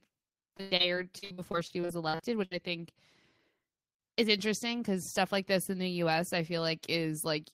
the day or two before she was elected, which I think is interesting because stuff like this in the US, I feel like is like